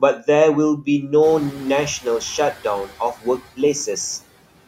but there will be no national shutdown of workplaces